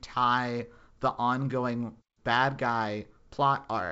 tie the ongoing bad guy plot arc